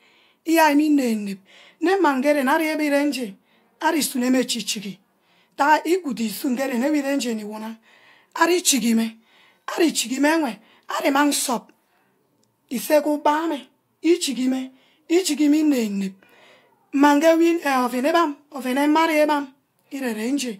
iyai meh inep-inep, ne mwh gba nge eoh isai enyue aei sunkr mwh achi-gi ntack-gee ushi dudu ishi-njembiang ren enwe iwuna ari chigimeh, ari chigeg enweh imang nsup iseh gee ugbe gee ichigi-meh, ichigi meh inep-inep mmang gee ouen egbam, emari